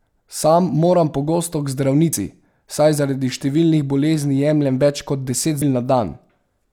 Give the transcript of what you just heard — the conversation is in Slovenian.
Sam moram pogosto k zdravnici, saj zaradi številnih bolezni jemljem več kot deset zdravil na dan.